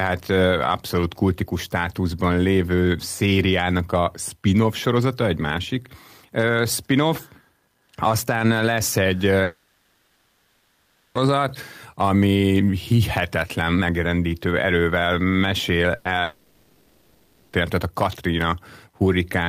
hát abszolút kultikus státuszban lévő szériának a spin-off sorozata, egy másik spin-off, aztán lesz egy Apple sorozat, ami hihetetlen megrendítő erővel mesél el történetet a Katrina hurrikán